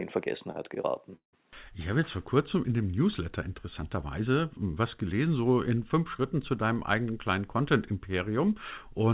in Vergessenheit geraten. Ich habe jetzt vor kurzem in dem Newsletter interessanterweise was gelesen, so in fünf Schritten zu deinem eigenen kleinen Content-Imperium. Und